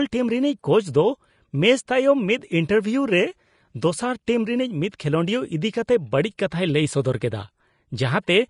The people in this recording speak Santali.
ᱴᱤᱢ ᱨᱤᱱᱤᱡ ᱠᱳᱪ ᱫᱚ ᱢᱮᱪ ᱛᱟᱭᱚᱢ ᱢᱤᱫ ᱤᱱᱴᱟᱨᱵᱷᱤᱭᱩ ᱨᱮ ᱫᱚᱥᱟᱨ ᱴᱤᱢ ᱨᱮᱱᱤᱡ ᱢᱤᱫ ᱠᱷᱮᱞᱳᱰᱤᱭᱟᱹ ᱤᱫᱤ ᱠᱟᱛᱮ ᱵᱟᱹᱲᱤᱡ ᱠᱟᱛᱷᱟᱭ ᱞᱟᱹᱭ ᱥᱚᱫᱚᱨ ᱠᱮᱫᱟ ᱡᱟᱦᱟᱸ ᱛᱮ